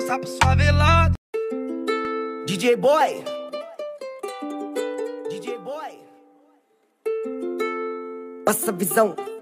DJ Boy. DJ Boy. Passa visão.